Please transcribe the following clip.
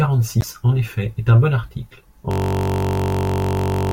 quarante-six, en effet, est un bon article, en